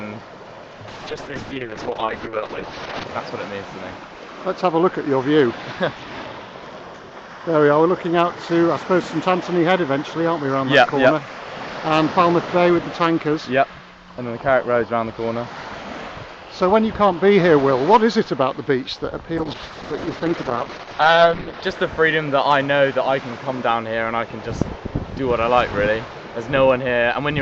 and just this view is what I grew up with. That's what it means to me. Let's have a look at your view. There we are, we're looking out to, I suppose, St Anthony Head eventually, aren't we, around that yep, corner? Yep. And Falmouth Bay with the tankers. Yep, and then the Carrick Road's around the corner. So when you can't be here, Will, what is it about the beach that appeals, that you think about? Um, just the freedom that I know that I can come down here and I can just do what I like, really. There's no one here, and when you're